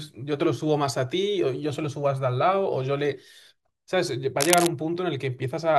yo te los subo más a ti, o yo se los subo hasta al lado, o yo le... ¿Sabes? Va a llegar un punto en el que empiezas a,